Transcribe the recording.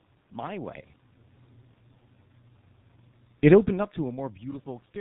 my way, it opened up to a more beautiful